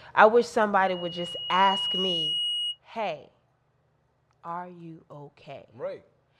I wish somebody would just ask me, "Hey, are you okay?" Right.